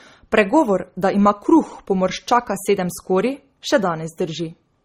Pregovor, da ima kruh pomorščaka sedem skorij, še danes drži.